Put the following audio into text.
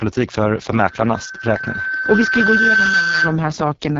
för, för mäklarnas räkning. Och vi ska ju gå igenom många av de här sakerna